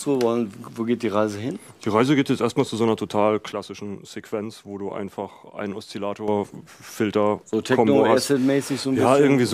Wo, wollen, wo geht die Reise hin? Die Reise geht jetzt erstmal zu so einer total klassischen Sequenz, wo du einfach einen Oszillator, Filter, so Techno-Acid-mäßig so ein bisschen. Ja, irgendwie